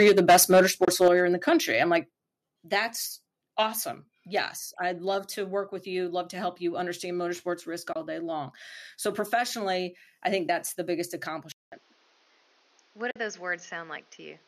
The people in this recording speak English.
you're the best motorsports lawyer in the country. I'm like, That's awesome. Yes, I'd love to work with you, love to help you understand motorsports risk all day long. So, professionally, I think that's the biggest accomplishment. What do those words sound like to you?